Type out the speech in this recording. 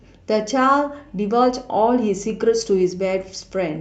the child divulged all his secrets to his best friend